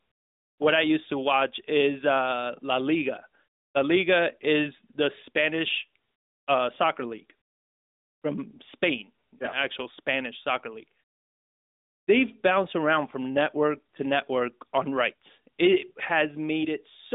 what I used to watch is uh, La Liga. La Liga is the Spanish uh, soccer league from Spain yeah. actual Spanish soccer league. They've bounced around from network to network on rights. It has made it so